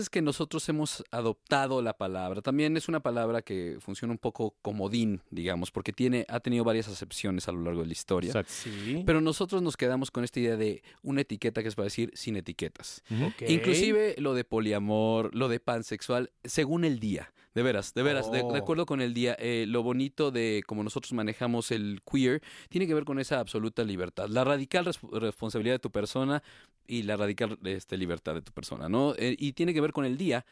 es que nosotros hemos adoptado la palabra. También es una palabra que funciona un poco comodín, digamos, porque tiene, ha tenido varias acepciones a lo largo de la historia. Pero nosotros nos quedamos con esta idea de una etiqueta que es para decir sin etiquetas. Inclusive lo de poliamor, lo de pansexual, según el día. De veras, de veras, de, oh. acuerdo con el día, eh, lo bonito de cómo nosotros manejamos el queer tiene que ver con esa absoluta libertad, la radical responsabilidad de tu persona y la radical este, libertad de tu persona, ¿no? Eh, y tiene que ver con el día,